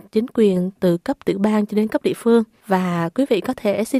chính quyền từ cấp tiểu bang cho đến cấp địa phương và quý vị có thể xin